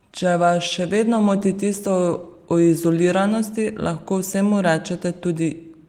Če vas še vedno moti tisto o izoliranosti, lahko vsemu rečete tudi